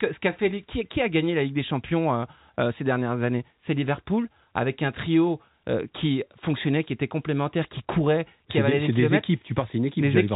ce qu'a fait. Qui, a gagné la Ligue des Champions euh, euh, ces dernières années C'est Liverpool, avec un trio euh, qui fonctionnait, qui était complémentaire, qui courait, qui avalait des, C'est des équipes, tu parles, c'est une équipe. Des équipes.